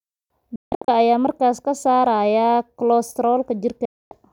Beerka ayaa markaas ka saaraya kolestaroolka jirkaaga.